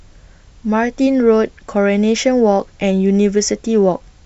Martin Road Coronation Walk and University Walk